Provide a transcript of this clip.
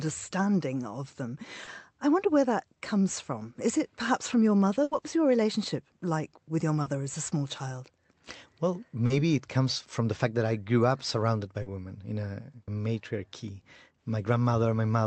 understanding of them. I wonder where that comes from. Is it perhaps from your mother? What was your relationship like with your mother as a small child? Well, maybe it comes from the fact that I grew up surrounded by women in a matriarchy. My grandmother, my